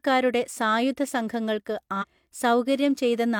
സായുധ സംഘങ്ങൾക്ക് സൗകര്യം